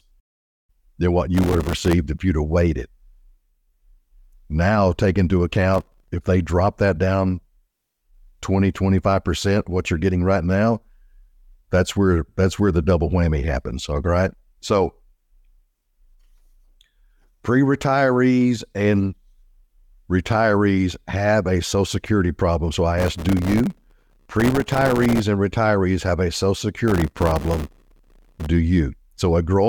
than what you would have received if you'd have waited. Now, take into account if they drop that down 20, 25%, what you're getting right now, that's where that's where the double whammy happens. All right. So pre-retirees and retirees have a social security problem. So I ask, do you? Pre-retirees and retirees have a social security problem. Do you? So a growing